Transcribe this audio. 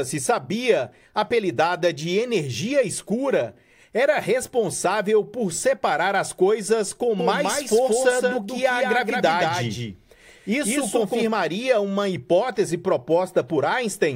se sabia, apelidada de energia escura, era responsável por separar as coisas com mais força do que a gravidade. Isso confirmaria uma hipótese proposta por Einstein,